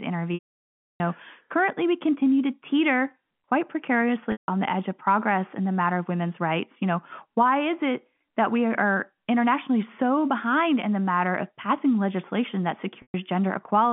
intervening know, currently we continue to teeter quite precariously on the edge of progress in the matter of women's rights. You know, why is it that we are internationally so behind in the matter of passing legislation that secures gender equality?